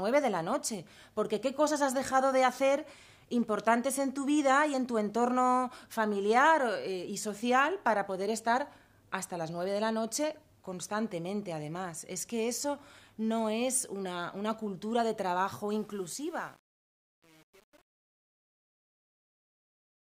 nueve de la noche, porque ¿qué cosas has dejado de hacer importantes en tu vida y en tu entorno familiar eh, y social para poder estar hasta las nueve de la noche constantemente además. Es que eso no es una, cultura de trabajo inclusiva. ¿Me siento? Sí, por favor.